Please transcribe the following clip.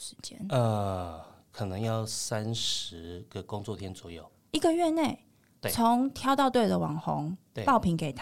时间？呃，可能要三十个工作天左右，一个月内，从挑到对的网红。爆品给